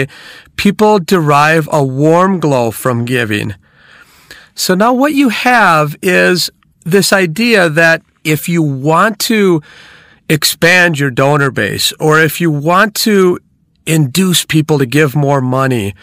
people derive a warm glow from giving. So now what you have is this idea that if you want to expand your donor base or if you want to induce people to give more money,